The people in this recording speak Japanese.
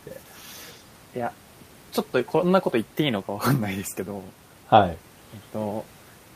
て。いや、ちょっとこんなこと言っていいのかわかんないですけど。はい。えっと、